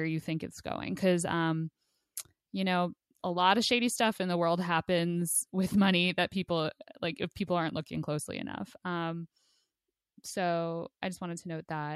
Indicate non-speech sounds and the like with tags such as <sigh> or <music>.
you think it's going because um you know, a lot of shady stuff in the world happens <laughs> with money that people like if people aren't looking closely enough. Um, so I just wanted to note that.